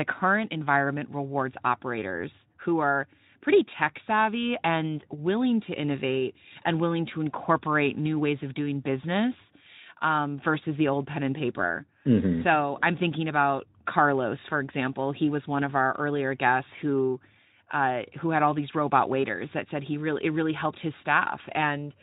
the current environment rewards operators who are pretty tech savvy and willing to innovate and willing to incorporate new ways of doing business um, versus the old pen and paper. Mm-hmm. So I'm thinking about Carlos, for example. He was one of our earlier guests who. Uh, who had all these robot waiters that said he really it really helped his staff and